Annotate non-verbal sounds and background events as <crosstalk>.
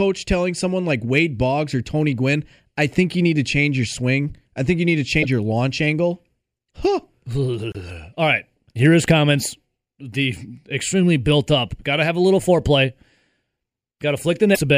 coach telling someone like Wade Boggs or Tony Gwynn, "I think you need to change your swing. I think you need to change your launch angle." Huh. <laughs> All right. Here is comments. The extremely built up. Got to have a little foreplay. Got to flick the nips a